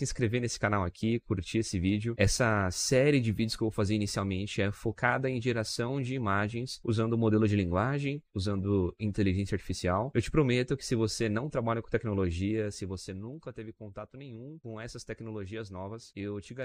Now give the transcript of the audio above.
inscrever nesse canal aqui, curtir esse vídeo, essa série de vídeos que eu vou fazer inicialmente gente é focada em geração de imagens usando modelo de linguagem, usando inteligência artificial. Eu te prometo que se você não trabalha com tecnologia, se você nunca teve contato nenhum com essas tecnologias novas, eu te